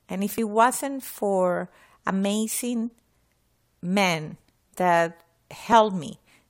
And if it wasn't for amazing men that held me,